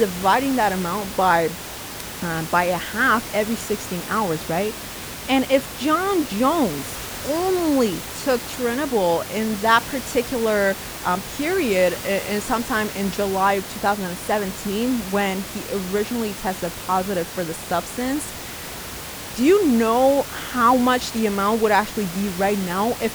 dividing that amount by um, by a half every 16 hours, right? And if Jon Jones only took Turinabol in that particular um, period, and sometime in July of 2017, when he originally tested positive for the substance. Do you know how much the amount would actually be right now if